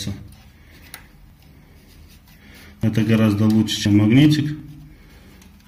Это гораздо лучше, чем магнитик,